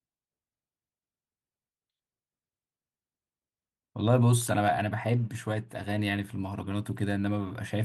والله بص أنا ب... أنا بحب شوية أغاني يعني في المهرجانات وكده إنما ببقى شايف